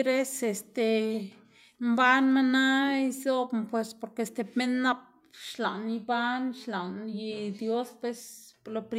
es este, mbanma na izobna pues porque stib minn nap xlaꞌn iban xlaꞌn y dios pues lo